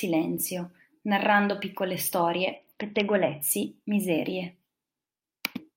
silenzio, narrando piccole storie, pettegolezzi, miserie.